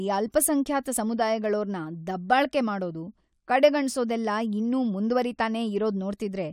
ಅಲ್ಪಸಂಖ್ಯಾತ ಸಮುದಾಯಗಳೋರ್ನ ದಬ್ಬಾಳ್ಕೆ ಮಾಡೋದು, ಕಡೆಗಣ್ಸೋದೆಲ್ಲ ಇನ್ನೂ ಮುಂದ್ವರಿತಾನೇ ಇರೋದ್ ನೋಡ್ತಿದ್ರೆ